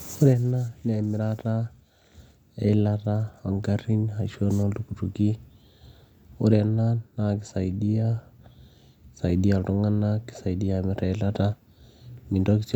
ore ena naa emirata eilata oongrrin ashu enoltukituki ore ena naa kisaidia kisaidia iltung'anak kisaidia amirr eilata mintoki sii